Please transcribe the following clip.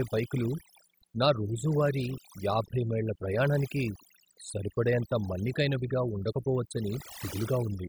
బైకులు నా రోజువారీ యాభై మైళ్ల ప్రయాణానికి సరిపడేంత మన్నికైనవిగా ఉండకపోవచ్చని దిగులుగా ఉంది.